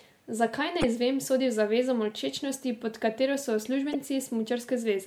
Zakaj, ne izvem, sodi v zavezo molčečnosti, pod katero so uslužbenci Smučarske zveze.